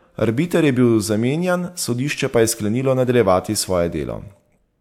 Arbiter je bil zamenjan, sodišče pa je sklenilo nadaljevati svoje delo.